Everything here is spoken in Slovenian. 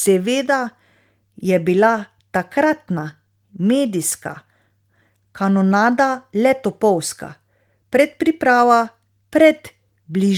Seveda je bila takratna medijska kanonada le topovska predpriprava pred